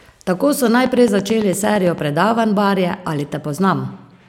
Tako so najprej začeli s serijo predavanj Barje, ali te poznam?